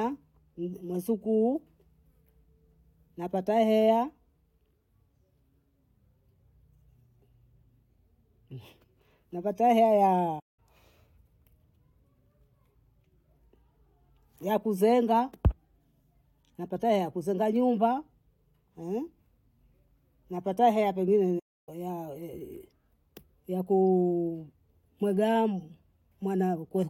m- musukuu, napata hela napata hela yaa ya kuzenga, napata hela ya kuzenga nyumba, napata hela ya ya kuu mwegamu mwana ku-